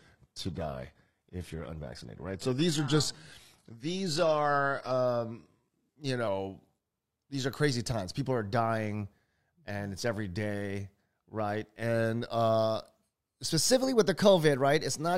to die if you're unvaccinated, right? So these wow. are just these are um, you know these are crazy times. People are dying and it's every day, right? And uh, specifically with the COVID, right? It's not